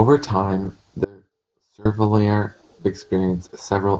Over time, the Cervelliere experienced several